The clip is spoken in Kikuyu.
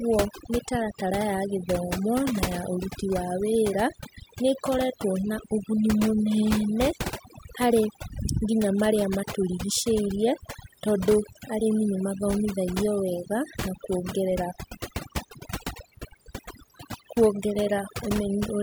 Koguo mĩtaratara ya gĩthomo na ya ũruti wa wĩra, nĩ ĩkoretwo na ũguni mũnene harĩ nginya marĩa matũrigicĩirie, tondũ arĩmi nĩ mathomithagio wega, na kwongerera kwongerera ũmenyi